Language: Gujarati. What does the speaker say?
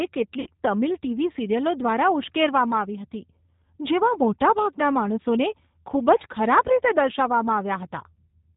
કેટલીક તમિલ ટીવી સિરિયલો દ્વારા ઉશ્કેરવામાં આવી હતી, જેમાં મોટાભાગના માણસોને ખૂબ જ ખરાબ રીતે દર્શાવવામાં આવ્યા હતા.